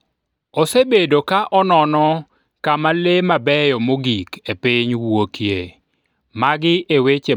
Osebedo ka onono kama le mabeyo mogik e piny wuokie. Magi e weche